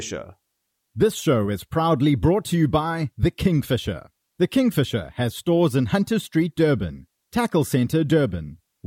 This show is proudly brought to you by the Kingfisher. The Kingfisher has stores in Hunter Street, Durban, Tackle Centre, Durban,